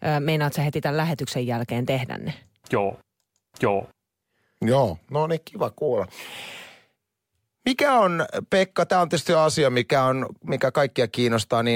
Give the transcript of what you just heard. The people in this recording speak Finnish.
Meinaat sä heti tämän lähetyksen jälkeen tehdä ne? Joo, joo. Joo, no niin kiva kuulla. Mikä on, Pekka, tämä on tietysti asia, mikä, on, mikä kaikkia kiinnostaa, niin